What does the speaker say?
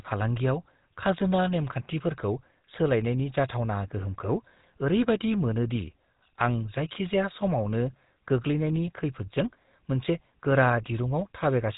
फालांगियाव खाजोना नेमखान्थिफोरखौ सोलायनायनि जाथावना गोहोमखौ ओरैबादि मोनो दि आं जायखिजाया समावनो गोग्लैनायनि खैफोदजों मोनसे गोरा दिरुंआव थाबायगासिनो